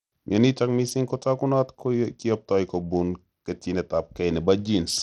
Mionitok mising kotokunot kiyoptoi kobun ketchinetabge nebo genes